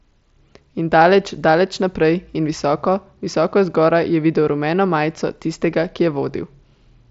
In daleč, daleč naprej in visoko, visoko zgoraj je videl rumeno majico tistega, ki je vodil.